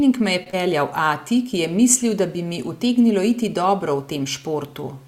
me je peljal ati, ki je mislil, da bi mi utegnilo iti dobro v tem športu.